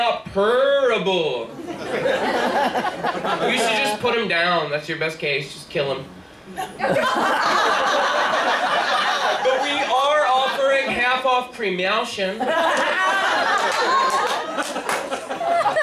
inoperable. you should just put him down. That's your best case. Just kill him. but we are offering half off premiation. I